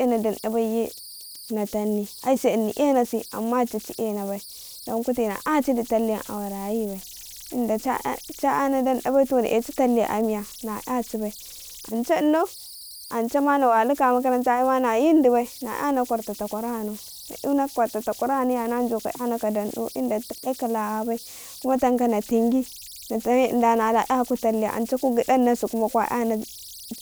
ena danɗa baiye na tanni ai sai ini enasi amma dici ci ena bai dan kuti na yacidi talle ma awarayi bai tunda ca yanadanɗa bai to na eci talle a miya na yaci bai, ance unau ance ma na waluka makarantama na yindi bai na yana kwarta takwarano na eunako kwarta takwaranaye na jauka yanaka dandau inda dita ai ka lawa baikuma tanka na tin gi natame nada nalayaku talle ance ku gidannasi kuma kwa yano